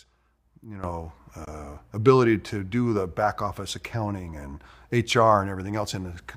you know, uh, ability to do the back office accounting and HR and everything else in a